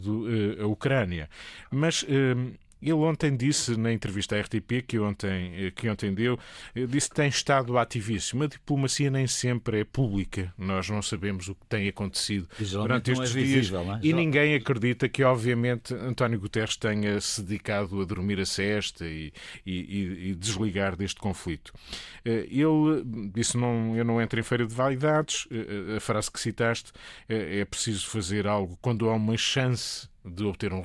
uh, a Ucrânia, mas. Uh, ele ontem disse na entrevista à RTP que ontem, eh, que ontem deu, eh, disse que tem estado ativíssimo. Tipo, a diplomacia nem sempre é pública. Nós não sabemos o que tem acontecido durante estes é visível, dias. É? E ninguém é acredita que, obviamente, António Guterres tenha se dedicado a dormir a cesta e, e, e desligar deste conflito. Eh, ele disse: não, Eu não entro em feira de validades. A frase que citaste é preciso fazer algo quando há uma chance de obter um